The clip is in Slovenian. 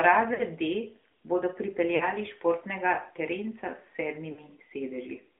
razred D bodo pripeljali športnega terenca s sedmimi sedeži.